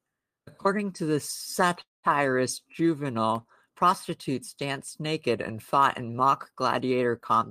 According to the satirist Juvenal, prostitutes danced naked and fought in mock gladiator combat.